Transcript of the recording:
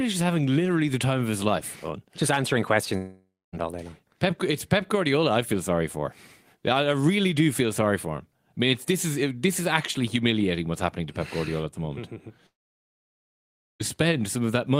Grealish is having literally the time of his life. Just answering questions Haaland all day long. Pep, it's Pep Guardiola I feel sorry for. I, I really do feel sorry for him. I mean, this is this is actually humiliating what's happening to Pep Guardiola at the moment. was spend some of that